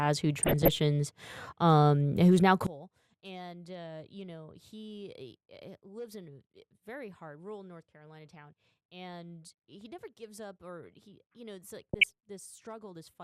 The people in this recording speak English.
Baz, who transitions, um, who's now Cole, and uh, you know he lives in a very hard rural North Carolina town, and he never gives up, or he, you know, it's like this this struggle, this